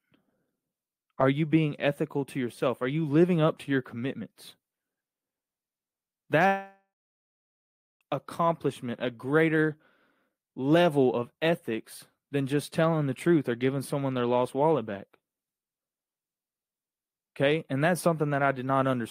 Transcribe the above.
are you being ethical to yourself? Are you living up to your commitments? That accomplishment, a greater level of ethics than just telling the truth or giving someone their lost wallet back. Okay. And that's something that I did not